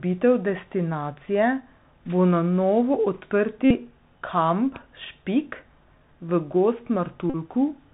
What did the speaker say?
pridobitev destinacije bo na novo odprti kamp Špik v Gozd Martuljku,